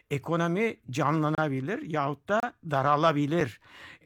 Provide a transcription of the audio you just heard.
Ekonomi canlanabilir yahut da dar daralabilir.